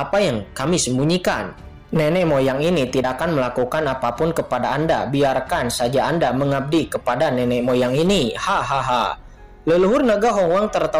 Apa yang kami sembunyikan? Nenek moyang ini tidak akan melakukan apapun kepada Anda. Biarkan saja Anda mengabdi kepada nenek moyang ini. Hahaha. Leluhur naga Hongwang tertawa